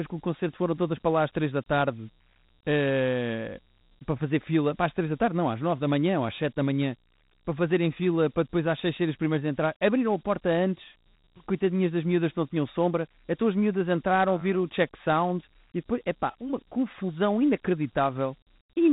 com o concerto foram todas para lá às 3 da tarde uh, para fazer fila. Para às 3 da tarde, não, às 9 da manhã ou às 7 da manhã para fazerem fila para depois às 6 serem os primeiros a entrar. Abriram a porta antes, porque coitadinhas das miúdas não tinham sombra. Então as miúdas entraram, ah. viram o check sound e depois, é pá, uma confusão inacreditável.